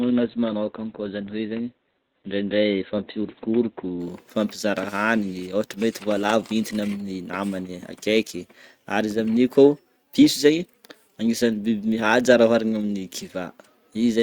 azy manokagna koa zany hoe zany indrendre mifampiorokoko mifampizara hanigny ôhatra hoe voalavo hoentiny amin'ny namagny akeky. Ary izy amin'io koa piso zegny anisany biby mihaja ra hoarina amin'ny kivà izy